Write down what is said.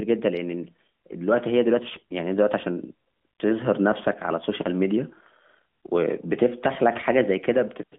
جدا لأن دلوقتي هي دلوقتي ش- يعني دلوقتي عشان تظهر نفسك على السوشيال ميديا وبتفتح لك حاجه زي كده بتفتح